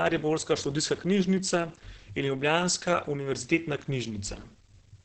mariborska študijska knjižnica in ljubljanska Univerzitetna knjižnica.